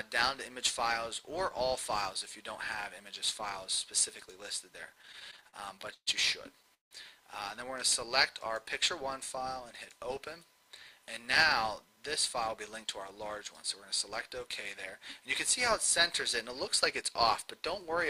down to image files or all files if you don't have images files specifically listed there, um, but you should. Uh, and then we're going to select our picture one file and hit open. And now this file will be linked to our large one. So we're going to select OK there. And you can see how it centers it, and it looks like it's off, but don't worry